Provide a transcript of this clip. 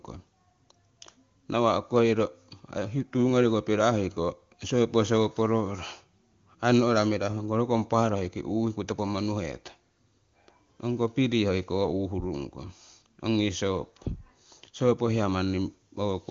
nawa' uukoiro tuu ngoriko piro hoiko sopo sopororo aii no'ra mirahu, hoko rokong paaro hoi ki uuhiku no'ra topo monuhetong. Ongko pirii hoiko uhurungkong ongi sopo. Sopo hiya manni o'ko